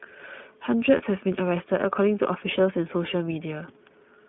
hundreds have been arrested according to officials and social media